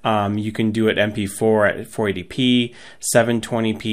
Um, you can do it MP4 at 480p, 720p.